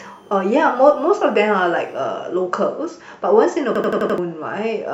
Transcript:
oh ya most most of them are like uh locals but once in a moon right